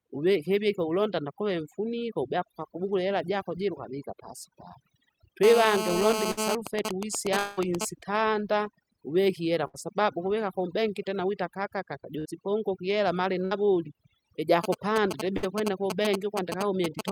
ve hivike hulonda nda kuve mfumiko, bya hakubugule ela jako jire havika paso paro. Twevangi hulondi gusalfeti wisyambo isitanda, wehi ela kwa sababu huweka kumbenki tena wita ka- ka- ka- ka, ju dzipungukiyela mari nauli, ija hupanda ndibye whene hu benki uho ndiha humye nditola